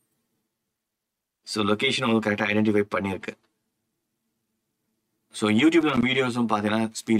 so location உங்களுக்கு கரெக்டாக identify பண்ணியிருக்கு ஸோ யூடியூப்ல நம்ம வீடியோஸும் பார்த்தீங்கன்னா ஸ்பீடாக